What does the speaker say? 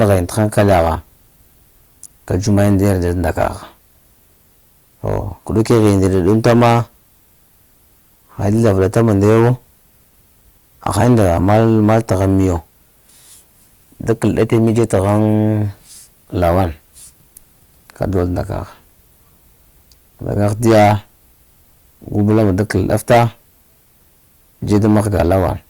nəgha yiŋ t’ hankala gha, ka dzuwa mayiŋ da yarda ta nda kagha. oh kuɗe kəgh yiŋ ndi-ɗa-ɗunta ma, ha yiŋ da zlava-ɗa-ta mande wo, ha unda mal mal tahaŋ miyo, da kəla ɗa ta miyo da təhaŋ ŋ, lawan, kagol nda kagha, daga ahdiya, gu bulam da kəla ɗafta dzeɗ da mahga lawan